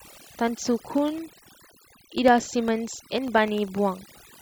Tan Soo Khoon Ida Simmons and Bani Buang